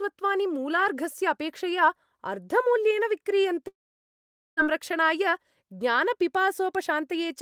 पूर्वस्वत्वानि मूलार्घस्य अपेक्षया अर्धमूल्येन विक्रीयन्ते, धनसंरक्षणाय, ज्ञानपिपासोपशान्तये